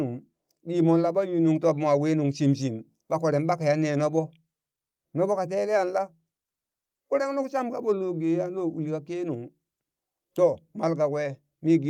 ɗi mon laɓa yu nung tob mo wi nung shimshim, ɓa kweren ɓake yan ne noɓo? noɓo ka teleyanla? kweren luk sham kaɓonlo geya lo uli ka kenung to mal kakwe mi